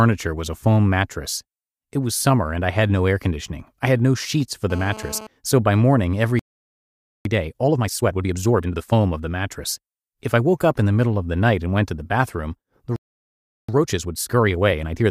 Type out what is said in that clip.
furniture was a foam mattress. It was summer, and I had no air conditioning. I had no sheets for the mattress, so by morning every day, all of my sweat would be absorbed into the foam of the mattress. If I woke up in the middle of the night and went to the bathroom, the roaches would scurry away and I'd hear